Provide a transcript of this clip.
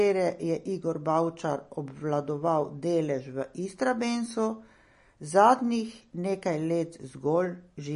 je Igor Bavčar obvladoval delež v Istrabenzu, zadnjih nekaj let zgolj